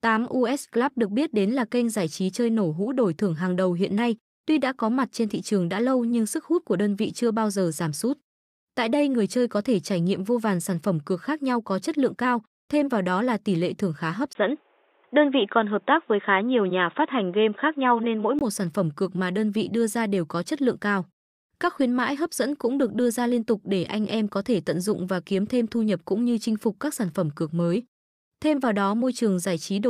8 US Club được biết đến là kênh giải trí chơi nổ hũ đổi thưởng hàng đầu hiện nay, tuy đã có mặt trên thị trường đã lâu nhưng sức hút của đơn vị chưa bao giờ giảm sút. Tại đây người chơi có thể trải nghiệm vô vàn sản phẩm cược khác nhau có chất lượng cao, thêm vào đó là tỷ lệ thưởng khá hấp dẫn. Đơn vị còn hợp tác với khá nhiều nhà phát hành game khác nhau nên mỗi một sản phẩm cược mà đơn vị đưa ra đều có chất lượng cao. Các khuyến mãi hấp dẫn cũng được đưa ra liên tục để anh em có thể tận dụng và kiếm thêm thu nhập cũng như chinh phục các sản phẩm cược mới. Thêm vào đó môi trường giải trí đổi